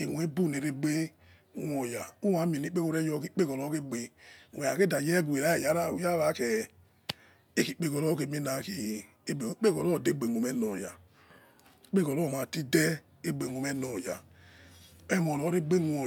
ebubu leregbe khuoya owa mie ekpeghoro lure yo ekpeghoro, ukhaghue yare yara ochinienro khi ekpeghoro degbe khueino loya, ekpeghoro oims ti de egbe ghi mie loya emolo regbe khu